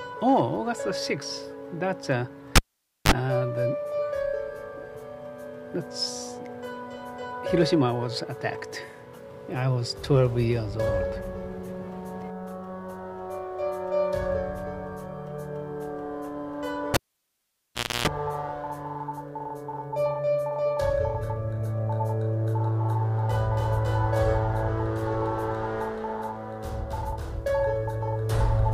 Oh, August 6th. That's uh, uh, the that's Hiroshima was attacked. I was 12 years old.